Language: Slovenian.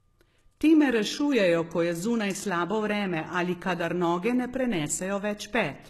Ti me rešujejo, ko je zunaj slabo vreme ali kadar noge ne prenesejo več pet.